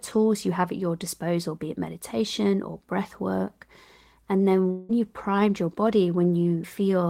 tools you have at your disposal, be it meditation or breath work. And then you've primed your body, when you feel